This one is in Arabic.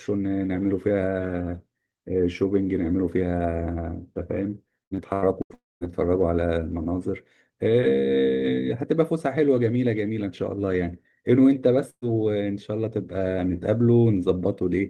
ن- نعملوا فيها آه، شوبينج نعملوا فيها انت فاهم نتحركوا فيها نتفرجوا على المناظر آه، هتبقى فسحة حلوة جميلة جميلة ان شاء الله يعني انه انت بس وان شاء الله تبقى نتقابله ونظبطه ليه